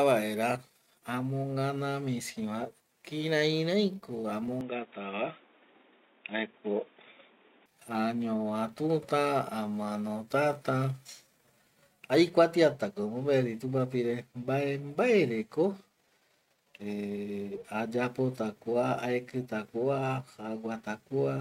vaera amögana misiva, kirairaiko amongatava, jaeko añovatura, amänotata, aikuatiatako mopeti tupapire mbaembaereko ayapota kua aekita kua, aguata kua